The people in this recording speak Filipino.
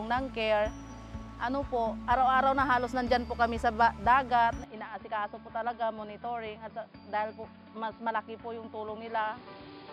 ng care, ano po, araw-araw na halos nandyan po kami sa dagat, inaasikaso po talaga, monitoring, at dahil po mas malaki po yung tulong nila.